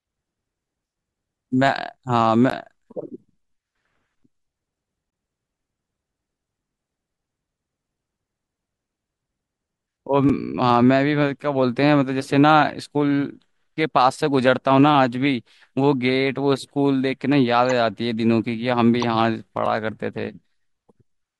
मैं हाँ मैं और म- हाँ मैं भी मतलब क्या बोलते हैं मतलब जैसे ना स्कूल के पास से गुजरता हूँ ना आज भी वो गेट वो स्कूल देख के ना याद आ जाती है दिनों की कि हम भी यहाँ पढ़ा करते थे